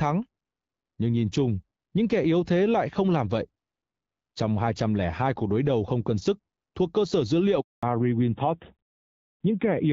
thắng. Nhưng nhìn chung, những kẻ yếu thế lại không làm vậy. Trong 202 cuộc đối đầu không cân sức thuộc cơ sở dữ liệu Ari Winthorpe, những kẻ